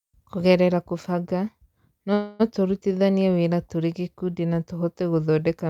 "kũgerera kũbanga, no tũrutithanie wĩra tũrĩ gĩkundi na tũhote gũthondeka